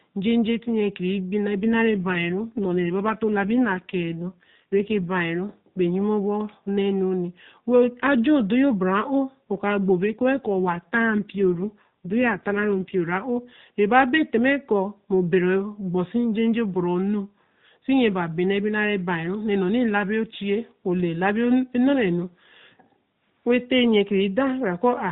njeje ti yen kire bina ebina ra baa ru, o nee yo re baba too labi enee nu ree ba yin ru lyime bor na nno wani wen ajer odoo yo bara o, o ka gbo baa koo koo mu wa taa npio ru odoo yo a taa ra ru opio ra o re ba be tima koo o bere kpo si njeje bere onu se yen ba bina ebina re ban ru onee nno labi ochuiyea o nee nno labi ole wen te yen kire da a koo arr